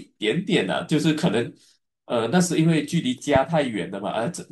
点点的、就是可能，呃，那是因为距离家太远了嘛，呃，这